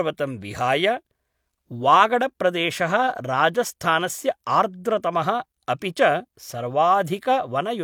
विहाय, वागडप्रदेशः राजस्थानस्य आर्द्रतमः अपि च सर्वाधिकवनयुतः